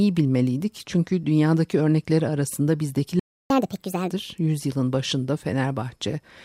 iyi bilmeliydik. Çünkü dünyadaki örnekleri arasında bizdekiler de pek güzeldir. Yüzyılın başında Fenerbahçe,